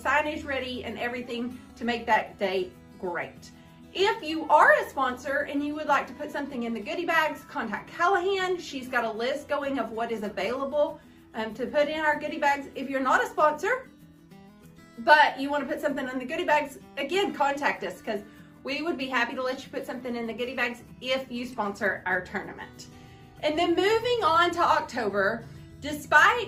signage ready, and everything to make that day great. If you are a sponsor and you would like to put something in the goodie bags, contact Callahan. She's got a list going of what is available um, to put in our goodie bags. If you're not a sponsor, but you want to put something in the goodie bags, again, contact us because we would be happy to let you put something in the goodie bags if you sponsor our tournament. And then moving on to October, despite